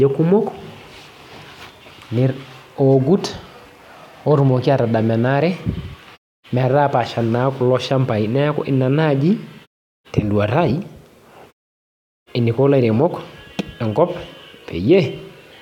kumok, ogut, otumoki atadam enaare, metapasha naa kulo shambai. Neeku ina naji, teduata eniko ilairemok enkop peyie